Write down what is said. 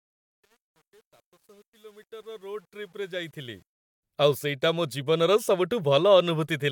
କନ୍ୟାକୁମାରୀ ଯାଏଁ ଗୋଟେ ୭୦୦ କିଲୋମିଟରର ରୋଡ଼୍‌ ଟ୍ରିପ୍‌ରେ ଯାଇଥିଲି, ଆଉ ସେଇଟା ମୋ' ଜୀବନର ସବୁଠୁ ଭଲ ଅନୁଭୂତି ଥିଲା